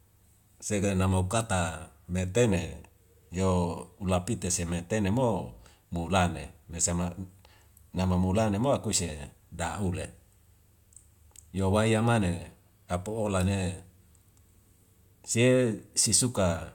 sega na ma ukata metene yo lapite seme tene mo mulane mese ma nama mulane mo akuise da ule yo wai yamane apa ola ne. Sie sisuka